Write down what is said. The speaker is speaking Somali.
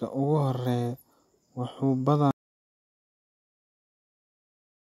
ugu horreeya wuxuu badanaa